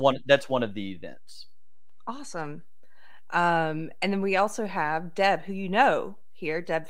one that's one of the events. Awesome. Um, and then we also have Deb, who you know here, Deb